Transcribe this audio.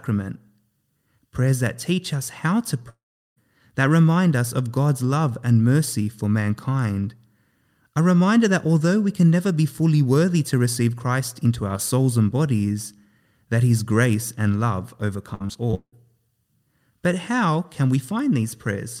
sacrament. Prayers that teach us how to pray, that remind us of God's love and mercy for mankind a reminder that although we can never be fully worthy to receive Christ into our souls and bodies, that his grace and love overcomes all. But how can we find these prayers?